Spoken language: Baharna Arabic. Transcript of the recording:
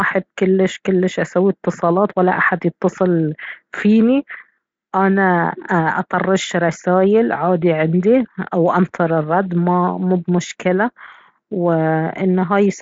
احب كلش كلش اسوي اتصالات ولا احد يتصل فيني انا اطرش رسايل عادي عندي او انطر الرد ما مب مشكلة وان هاي